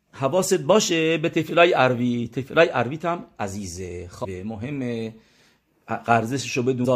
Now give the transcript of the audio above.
حواست باشه به تفیلای اروی تفیلای ارویت هم عزیزه خاویبه مهمه قرزششو بدون